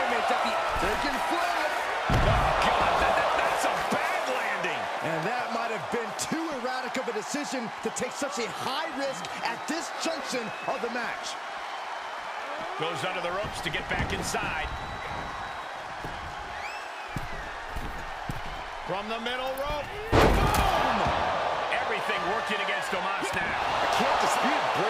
damage that the... Taking flat. Oh, God, that, that, that's a bad landing. And that might have been too erratic of a decision to take such a high risk at this junction of the match. Goes under the ropes to get back inside. From the middle rope. Boom! Everything working against Omos now. I can't dispute